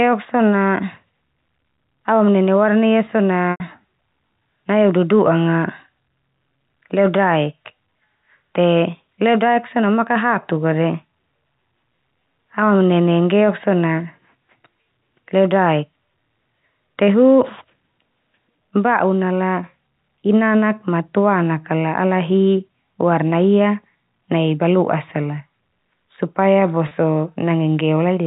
nggeok so na, awamanene warna ia so na nai au dudu'anga leodaek. Te leodaek so na makahatuk a de, awamanene nggeok so na leodaek. Te hu, ba'un nala, inanak ma toanak kala ala hi warna ia nai baloas ala supaya boso nanggenggeo